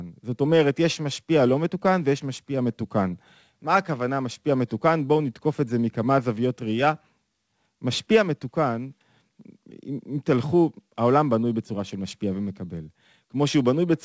זאת אומרת, יש משפיע לא מתוקן ויש משפיע מתוקן. מה הכוונה משפיע מתוקן? בואו נתקוף את זה מכמה זוויות ראייה. משפיע מתוקן, אם, תלכו, העולם בנוי בצורה של משפיע ומקבל. כמו שהוא בנוי בצורה